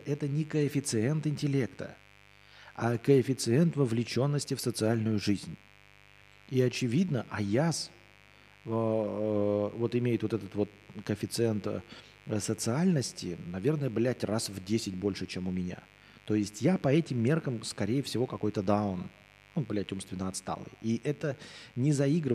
– это не коэффициент интеллекта, а коэффициент вовлеченности в социальную жизнь. И очевидно, Аяс э, э, вот имеет вот этот вот коэффициент э, социальности, наверное, блядь, раз в 10 больше, чем у меня. То есть я по этим меркам, скорее всего, какой-то даун. Он, блядь, умственно отсталый. И это не заигрывание,